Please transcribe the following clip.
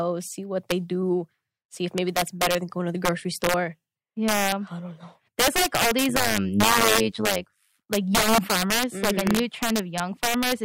those, see what they do, see if maybe that's better than going to the grocery store. Yeah. I don't know. There's like all these um new age like like young farmers, mm-hmm. like a mm-hmm. new trend of young farmers,